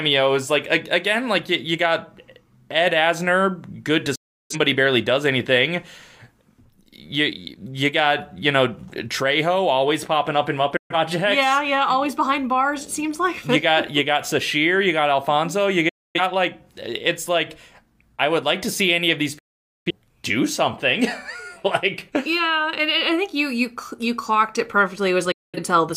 is like again, like you, you got Ed Asner, good to but he barely does anything you you got you know Trejo always popping up in Muppet projects. Yeah, yeah, always behind bars. It seems like you got you got Sasheer, you got Alfonso, you get got like it's like I would like to see any of these do something. like yeah, and I think you you you clocked it perfectly. It was like could tell this